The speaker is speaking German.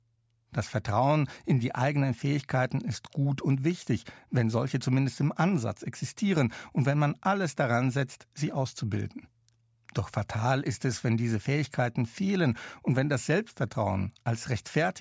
Das Vertrauen in die eigenen Fähigkeiten ist gut und wichtig, wenn solche zumindest im Ansatz existieren und wenn man alles daran setzt, sie auszubilden. Doch fatal ist es, wenn diese Fähigkeiten fehlen und wenn das Selbstvertrauen als Rechtfertigung